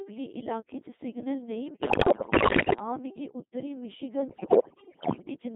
जंगली इलाके च सिग्नल नेईं मिला दा हा तां मिगी उत्तरी मिशीगन च गोआची जाने दी